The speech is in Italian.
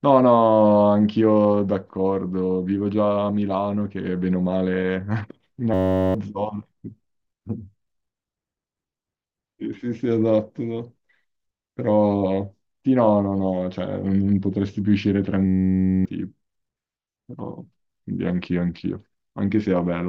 No, no, anch'io d'accordo. Vivo già a Milano, che bene o male in zone. Sì, sì, sì, esatto. no. Però sì, no, no, no, cioè non potresti più uscire tranquillo, tipo. Però, quindi anch'io, anch'io. Anche se, vabbè, lo